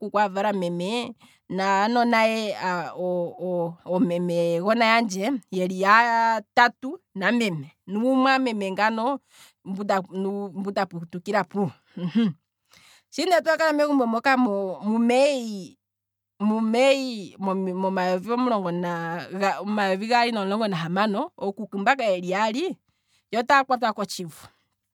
yakuku avala meme, naanona ye omemegona yandje yeli yatatu nameme nuumwameme ngano mbu ndaputukila puwo, sho ne twakala megumbo mono momayovi omulongo naga, momayovi gaali nomulongo nahamano okuku mbaka yeli yaali yo otaa kwatwa kotshivi, sho